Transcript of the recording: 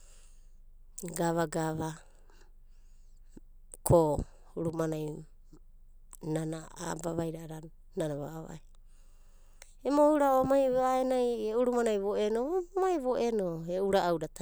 gava gava ko onai nana a'a vavaida a'ada nana vavavai. Ema ourava omaiva aenai e'u rumanai vo'eno, vomai vo'eno e'u ra'auda